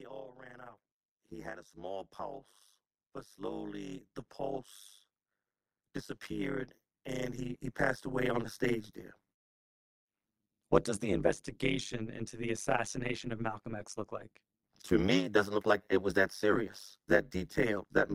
all ran out. He had a small pulse, but slowly the pulse disappeared and he, he passed away on the stage there. What does the investigation into the assassination of Malcolm X look like? To me, it doesn't look like it was that serious, that detailed, that